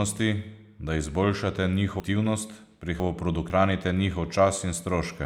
da izboljšate njihovo produktivnost, prihranite njihov čas in stroške?